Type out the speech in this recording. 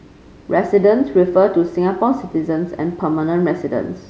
residents refer to Singapore citizens and permanent residents